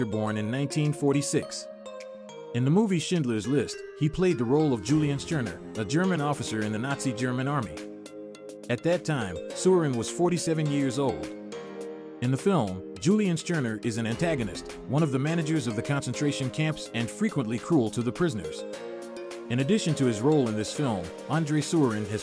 born in 1946. In the movie Schindler's List, he played the role of Julian Scherner, a German officer in the Nazi German army. At that time, Seweryn was 47 years old. In the film, Julian Scherner is an antagonist, one of the managers of the concentration camps and frequently cruel to the prisoners. In addition to his role in this film, Andrzej Seweryn has